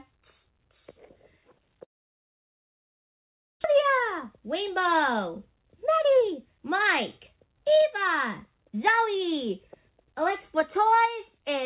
Olivia, Rainbow, Maddie, Mike, Eva, Zoe. Alex for Toys is